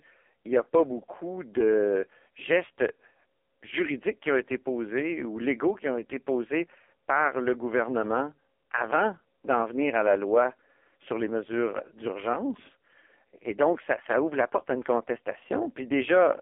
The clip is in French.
il n'y a pas beaucoup de gestes juridiques qui ont été posés ou légaux qui ont été posés par le gouvernement avant d'en venir à la loi sur les mesures d'urgence. Et donc, ça, ouvre la porte à une contestation. Puis déjà,